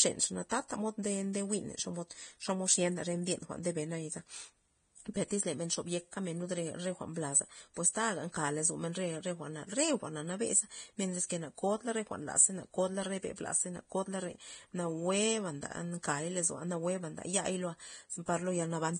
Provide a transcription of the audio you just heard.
mxenxana tata mod nde nde jwi'n len xomod xyena re mbyen bdebe naya za per tyz men xob yek men lud re jwa'n laza pues taja nka lozomen re jwa'na re jwa'na nabe za mientras na kodlare re jwa'n lazey na kodla re' beb lazey na kod la re nawue nda nkay lozo nawueba yai loa' par lo yal ban